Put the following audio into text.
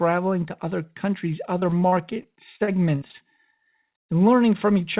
traveling to other countries, other market segments, and learning from each